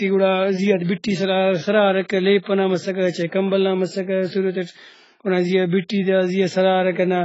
گڑا زیہا تہ بٹیس ہرا سرارکہ لیپ ئنا مسکہ چائے کمبل نا مسکہ صورت اونا زیہا بٹی تا زیہا سرارکہ ہنا